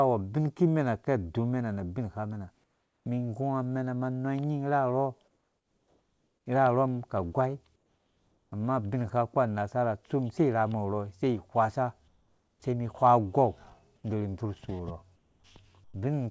awu abin akimen ki adumɛn nɛ abinghamɛn umum ingu amenam anu anag nying irharho irharhom kagwai ama ubingha kpu. unarsar ha utsunmum ingu amena anu anang nying irharho irharhom kagawai ama ubingah kpu unasara ha utsu umum si irhamum urhɔ isei ihwasa sai mi ihwa agou indɔrhi ibuurh usu urhɔ ubon